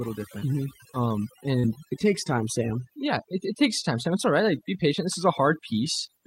little different. Mm-hmm. Um, and it takes time, Sam. Yeah, it, it takes time, Sam. It's all right. Like, be patient. This is a hard piece,